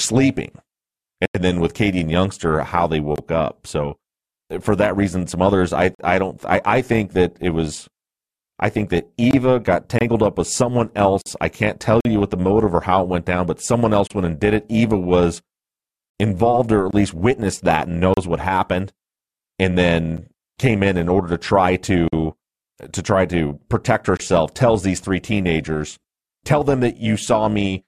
sleeping. And then with Katie and Youngster, how they woke up. So eh, for that reason, some others, I, I don't, I, I think that it was, I think that Eva got tangled up with someone else. I can't tell you what the motive or how it went down, but someone else went and did it. Eva was involved or at least witnessed that and knows what happened. And then came in in order to try to to try to protect herself tells these three teenagers, tell them that you saw me